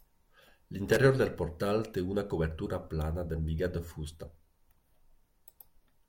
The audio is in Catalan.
L'interior del portal té una cobertura plana d'embigat de fusta.